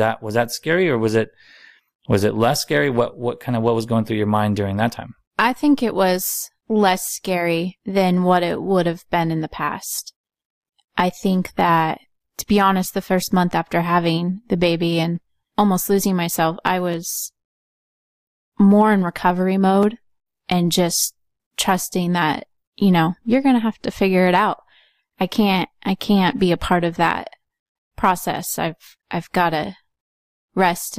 that was that scary or was it was it less scary what what kind of what was going through your mind during that time i think it was less scary than what it would have been in the past I think that, to be honest, the first month after having the baby and almost losing myself, I was more in recovery mode and just trusting that, you know, you're going to have to figure it out. I can't, I can't be a part of that process. I've, I've got to rest